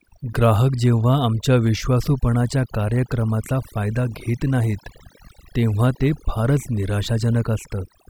ग्राहक जेव्हा आमच्या विश्वासूपणाच्या कार्यक्रमाचा फायदा घेत नाहीत तेव्हा ते फारच निराशाजनक असतं.